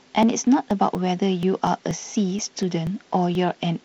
and it's not about whether you are a C student or you're an